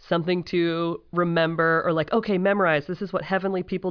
something to remember or like okay memorize this is what heavenly people